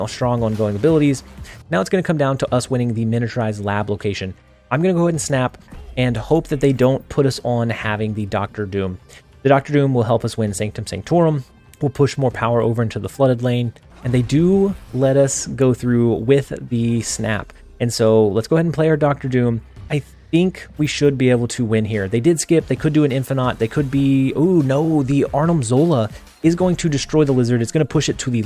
strong ongoing abilities. Now it's going to come down to us winning the miniaturized lab location. I'm going to go ahead and snap and hope that they don't put us on having the Doctor Doom. The Doctor Doom will help us win Sanctum Sanctorum. We'll push more power over into the flooded lane. And they do let us go through with the snap. And so let's go ahead and play our Doctor Doom. I think we should be able to win here. They did skip. They could do an Infinite. They could be... Oh, no. The Arnim Zola is going to destroy the Lizard. It's going to push it to the